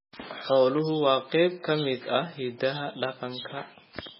Xooluhu waa qayb ka mid ah hidaha dhaqanka.